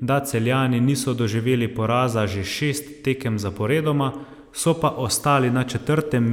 da Celjani niso doživeli poraza že šest tekem zaporedoma, so pa ostali na četrtem